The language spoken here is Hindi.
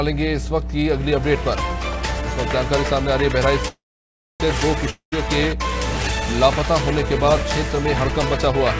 डालेंगे इस वक्त की अगली अपडेट पर इस वक्त जानकारी सामने आ रही है बहराइच से दो किशोरियों के लापता होने के बाद क्षेत्र में हड़कम बचा हुआ है